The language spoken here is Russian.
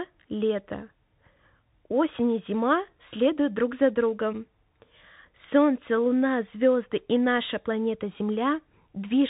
– лето. Осень и зима следуют друг за другом. Солнце, Луна, звезды и наша планета Земля движутся